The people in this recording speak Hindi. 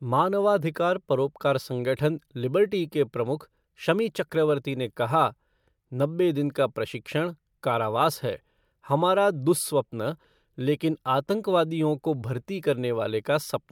मानवाधिकार परोपकार संगठन, लिबर्टी के प्रमुख शमी चक्रवर्ती ने कहा "नब्बे दिन का प्रशिक्षण, कारावास है, हमारा दुःस्वप्न लेकिन आतंकवादियों को भर्ती करने वाले का सपना।"